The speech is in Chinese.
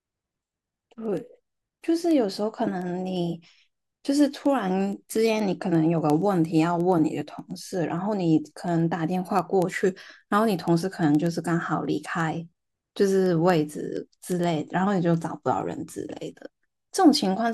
对，就是有时候可能你就是突然之间，你可能有个问题要问你的同事，然后你可能打电话过去，然后你同事可能就是刚好离开，就是位置之类的然后你就找不到人之类的。这种情况